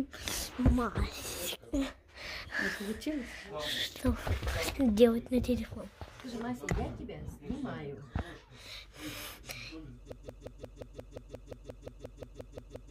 маску. Что делать на телефон? Масик, я тебя снимаю.